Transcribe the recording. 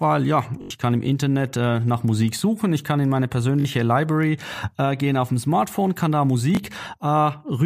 weil ja, ich kann im Internet äh, nach Musik suchen, ich kann in meine persönliche Library äh, gehen auf dem Smartphone, kann da Musik äh,